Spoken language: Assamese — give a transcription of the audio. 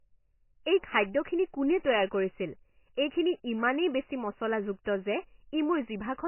এই খাদ্যখিনি কোনে তৈয়াৰ কৰিছিল? এইখিনি ইমানেই বেছি মচলাযুক্ত যে ই মোৰ জিভাখন